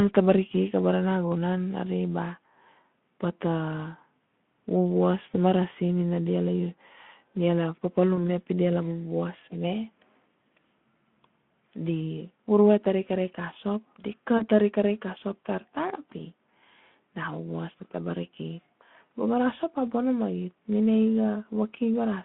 mana tabar ikik abara nagunan, ari ba pata vuvuas marasin nina dia la, dia la papalum me pi dia la vuvuas me, di vurue tar ika ra ika sop, di ka tar ika ra ika sop tar tana pi da vuvuas na tabarikik. Ma go ra sop a bona magit nina i ga vaki go ra